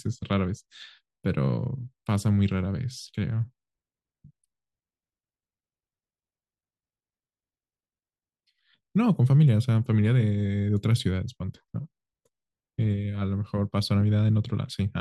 veces, rara vez, pero pasa muy rara vez, creo. No, con familia, o sea, familia de, de otras ciudades, ponte, ¿no? Eh, a lo mejor paso Navidad en otro lado, sí,